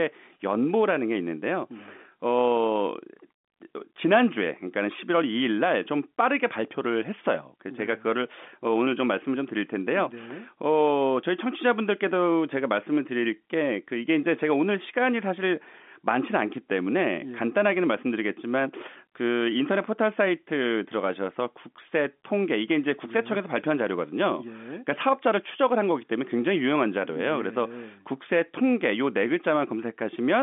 연보라는 게 있는데요. 네. 어 지난주에 그러니까는 11월 2일 날 좀 빠르게 발표를 했어요. 그래서 네. 제가 그거를 어, 오늘 좀 말씀을 좀 드릴 텐데요. 네. 어, 저희 청취자분들께도 제가 말씀을 드릴 게그 이게 이제 제가 오늘 시간이 사실 많지는 않기 때문에 예. 간단하게는 말씀드리겠지만 그 인터넷 포털 사이트 들어가셔서 국세 통계 이게 이제 국세청에서 예. 발표한 자료거든요. 예. 그러니까 사업자를 추적을 한 거기 때문에 굉장히 유용한 자료예요. 예. 그래서 국세 통계 요 네 글자만 검색하시면